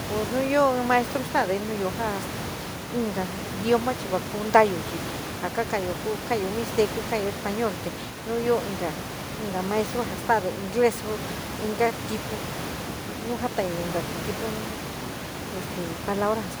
Pos nu yoo in maestro sta´ade nuuyo ja inka ja dioma chi xaa kundayo chi ja ka´ayo ku kaayo mixteku ku kayo español te un io inka maestro ja sta´ade ingles un inka tipo, un jatainio tipo este palabra ja